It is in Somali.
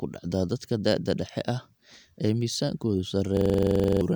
ku dhacdaa dadka da'da dhexe ah oo miisaankoodu sarreeyo buuran.